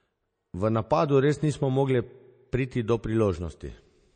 V napadu res nismo mogle priti do priložnosti.